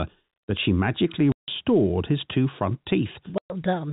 that she magically restored his two front teeth. Well done.